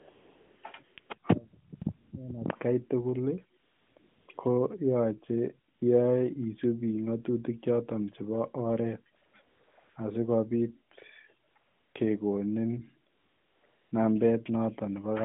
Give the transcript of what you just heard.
ak atkai tugul koyache isip ngatutik choton chebo oret asikobit kekonin nambet notet Nebo